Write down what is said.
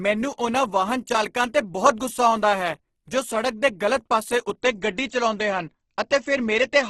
ਮੈਨੂੰ ਉਹਨਾਂ ਵਾਹਨ ਚਾਲਕਾਂ 'ਤੇ ਬਹੁਤ ਗੁੱਸਾ ਆਉਂਦਾ ਹੈ ਜੋ ਸੜਕ ਦੇ ਗ਼ਲਤ ਪਾਸੇ ਉੱਤੇ ਗੱਡੀ ਚਲਾਉਂਦੇ ਹਨ ਅਤੇ ਫਿਰ ਮੇਰੇ 'ਤੇ